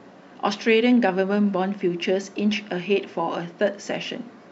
Australian government bond futures inched ahead for a third session